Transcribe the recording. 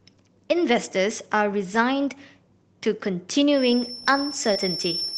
investors are resigned to continuing uncertainty